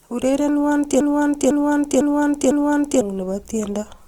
Urerenwo tiendo nebo tiendo